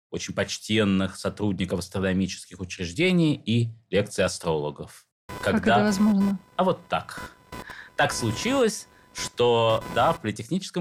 очень почтенных сотрудников астрономических учреждений и лекции астрологов. Когда... Как это возможно? А вот так. Так случилось, что, да, в Политехническом